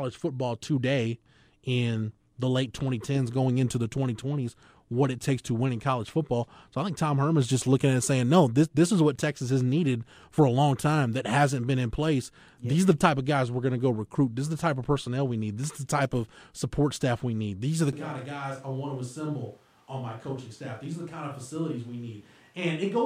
football today in the late 2010s going into the 2020s what it takes to win in college football. So I think Tom Herman's just looking at it saying, no, this this is what Texas has needed for a long time that hasn't been in place. These are the type of guys we're going to go recruit. This is the type of personnel we need. This is the type of support staff we need. These are the kind of guys I want to assemble on my coaching staff. These are the kind of facilities we need. And it goes